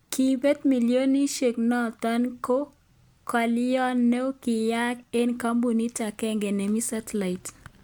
Kebeet millionisyek noto ko ngalyo ne kiyaak eng kambunit agenge nemii Seattle